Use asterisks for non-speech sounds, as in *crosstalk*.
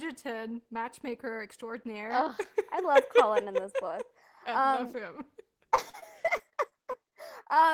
Bridgerton, matchmaker extraordinaire. I love Colin in this book. *laughs* I love um, him. *laughs* Um,